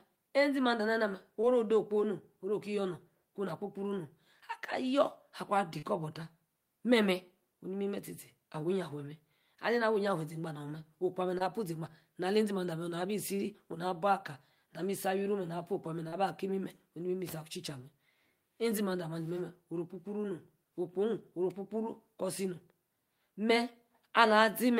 ezi mande ana ali nameh oru, odo-okpo nom, oru oki yor, ku na kpokpo- ru, nom, aka-ayor, aku ade koboh ta, memeh nimi-tietie, awu iyanfe, meh, aleni awu iyanfe zee-gba nor meh okpo, ameh na abu zee-gba, aley-ezi mande ameh, na abi siri na. abaka, nami sir-awi-ru, meh okpo ameh na-awa-ki imimeh neni sa-waa ichicha, ezi mande amah, ali meh, oru, kpo-kporu nom, okpo, oh aru, okpo-kporu, nomeh, kor-si meh, ali zi